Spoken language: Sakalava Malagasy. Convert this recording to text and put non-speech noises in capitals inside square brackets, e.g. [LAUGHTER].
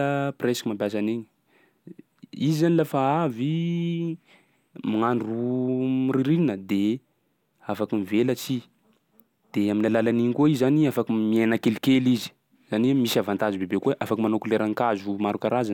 presque mampiasa an'igny. Izy zany lafa avy gn'andro [HESITATION] ririnina de afaky mivelatsy i de amin'ny alalan'igny koa i zany afaky miaina kelikely izy; zany hoe misy avantage bebe kokoa afaky manao koleran-kazo maro karazany